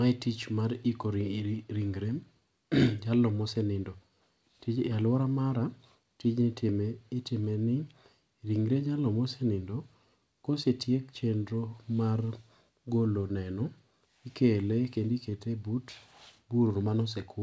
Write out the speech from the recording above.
mae tich mar iiko ringre jalno mosenindo. Tij ni e aluora mara, tijni itime itimeni, ringre jalno mosenindo, kosetiek chenro mar goloneno, ikele kendo ikete ebut bur mane osekuny.